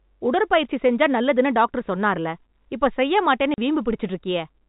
உடற்பயிற்சி செஞ்சா நல்லதுன்னு டாக்டர் சொன்னார்ல... இப்போ செய்யமாட்டேன்னு வீம்பு பிடிச்சுட்டு இருக்கியே...